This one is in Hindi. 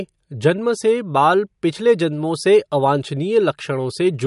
जन्म से बाल पिछले जन्मों से अवांछनीय लक्षणों से